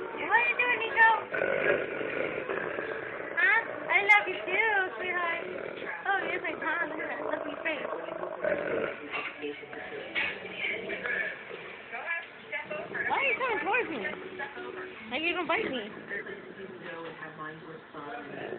are you doing, Nico? Huh? I love you too, sweetheart. Oh, yes, I huh? Look at that lovely face. Why are you coming towards me? are you gonna bite me. There's places you can go and have